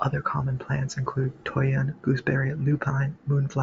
Other common plants include toyon, gooseberry, lupine, monkeyflower